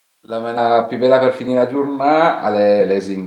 La manera pi bela per finì la giurnà al e lezi ën